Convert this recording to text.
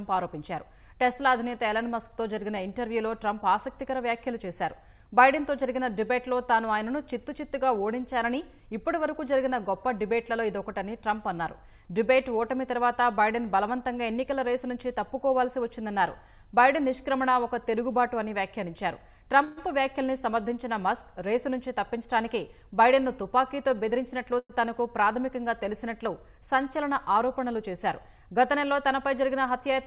Trump ఆరోపించారు Tesla అధినేత Elon Musk తో జరిగిన ఇంటర్వ్యూలో ట్రంప్ ఆసక్తికర వ్యాఖ్యలు చేశారు బైడెన్తో జరిగిన డిబేట్లో తాను ఆయనను చిత్తు చిత్తుగా ఓడించారని ఇప్పటి వరకు జరిగిన గొప్ప డిబేట్లలో ఇదొకటని ట్రంప్ అన్నారు డిబేట్ ఓటమి తర్వాత బైడెన్ బలవంతంగా ఎన్నికల రేసు నుంచి తప్పుకోవాల్సి వచ్చిందన్నారు బైడెన్ నిష్క్రమణ ఒక తిరుగుబాటు అని వ్యాఖ్యానించారు ట్రంప్ వ్యాఖ్యల్ని సమర్థించిన మస్క్ రేసు నుంచి తప్పించడానికి బైడెన్ను తుపాకీతో బెదిరించినట్లు తనకు ప్రాథమికంగా తెలిసినట్లు సంచలన ఆరోపణలు చేశారు గత నెలలో తనపై జరిగిన హత్యాయత్నంపై